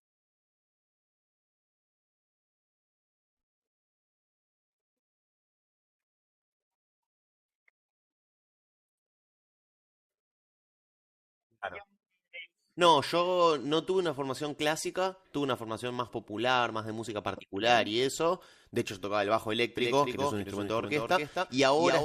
No, yo no tuve una formación clásica, tuve una formación más popular, más de música particular y eso. De hecho, yo tocaba el bajo eléctrico, que no es un instrumento de orquesta, y ahora